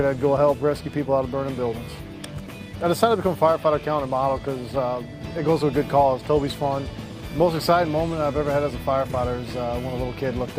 I'd go help rescue people out of burning buildings. I decided to become a firefighter calendar model because uh, it goes to a good cause. Toby's fun. Most exciting moment I've ever had as a firefighter is uh, when a little kid looked